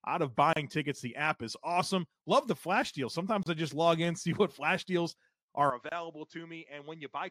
out of buying tickets. The app is awesome. Love the flash deals. Sometimes I just log in, see what flash deals are available to me. And when you buy